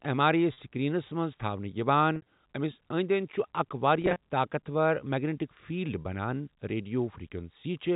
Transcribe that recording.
M R I سِکینَرَس مَنٛز تھاونہٕ یِوان، اَمِس أندؠ أندؠ چھُ اَکھ واریاہ طاقَتھ وَر میگنِٹِک فیلڈ بَنان ریڈیو فروکینسی چھِ